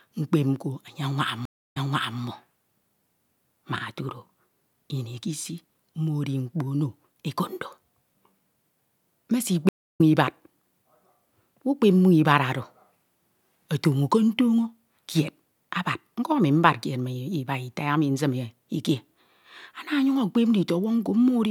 mkpep mko enye anwaña mmo mak otudo ini ke esi mmo edi mkpo ibad ukpep mmo ibad oro otoño ke ntoño kied ma iba ita emi nsim ikie ana anyan ekpep ndiyọwọñ mmo